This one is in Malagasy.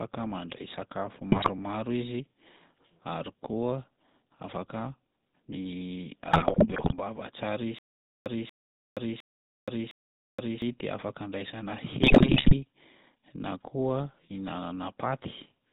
afaka mandray sakafo maromaro izy ary koa afaka mi a- omby ao am-bava tsara izy. dia afaka andraisana hena izy na koa ihinanana paty,